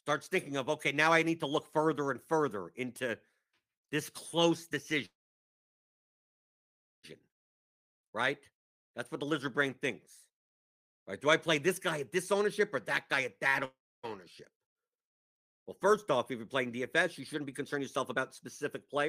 starts thinking of, okay, now I need to look further and further into this close decision, right? That's what the lizard brain thinks. Right? Do I play this guy at this ownership or that guy at that ownership? Well, first off, if you're playing DFS, you shouldn't be concerning yourself about specific